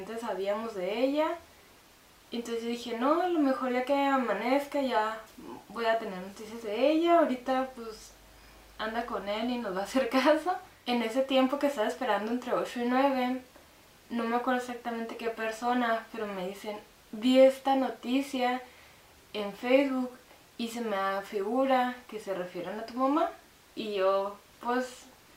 sabíamos de ella entonces dije, no, a lo mejor ya que amanezca ya voy a tener noticias de ella. Ahorita pues anda con él y nos va a hacer caso. En ese tiempo que estaba esperando entre 8 y 9, no me acuerdo exactamente qué persona, pero me dicen, vi esta noticia en Facebook y se me figura que se refieren a tu mamá. Y yo, pues,